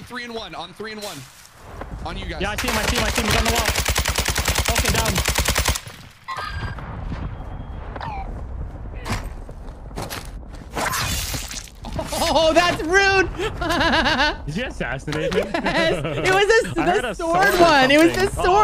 three and one. On three and one. On you guys. Yeah, I see him. I see him. I see him. He's on the wall. Okay, down. Oh, that's rude! Did you assassinate me? Yes, it was a, the sword, sword one. It was the sword oh,